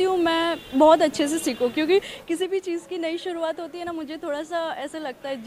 हूँ मैं बहुत अच्छे से सीखूँ क्योंकि किसी भी चीज़ की नई शुरुआत होती है ना मुझे थोड़ा सा ऐसा लगता है